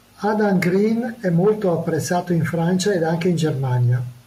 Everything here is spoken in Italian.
Adam Green è molto apprezzato in Francia ed anche in Germania.